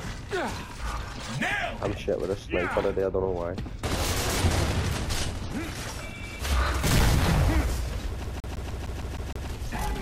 I'm shit with a sniper today, I don't know why.